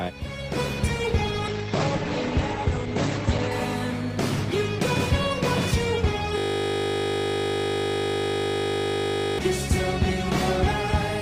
ha.